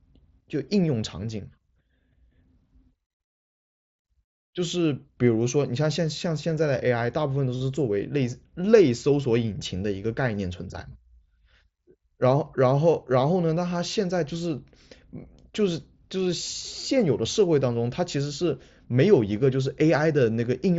就应用场景。就是比如说，你像现像现在的 AI，大部分都是作为类类搜索引擎的一个概念存在然后，然后，然后呢？那它现在就是，嗯就是就是现有的社会当中，它其实是没有一个就是 AI 的那个应